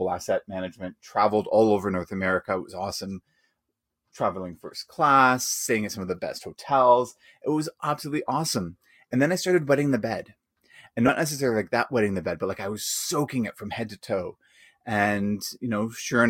asset management, traveled all over North America. It was awesome. Traveling first class, staying at some of the best hotels. It was absolutely awesome. And then I started wetting the bed. And not necessarily like that wetting the bed, but like I was soaking it from head to toe. And, you know, sure